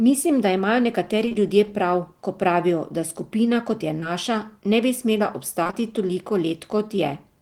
Mislim, da imajo nekateri ljudje prav, ko pravijo, da skupina, kot je naša, ne bi smela obstati toliko let kot je.